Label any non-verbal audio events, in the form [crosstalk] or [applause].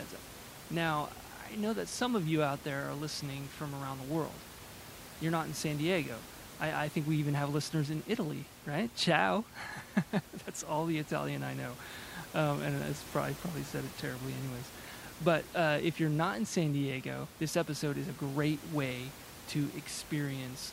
heads up. Now, I know that some of you out there are listening from around the world. You're not in San Diego. I, I think we even have listeners in Italy, right? Ciao. [laughs] That's all the Italian I know. Um, and it's probably, probably said it terribly, anyways. But uh, if you're not in San Diego, this episode is a great way to experience